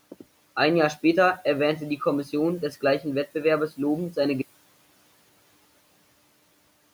Ein Jahr später, erwähnte die Kommission des gleichen Wettbewerbes lobend seine